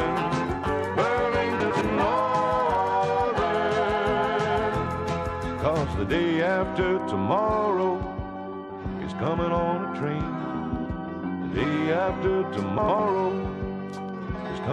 the day after tomorrow is coming on a train. The day after tomorrow is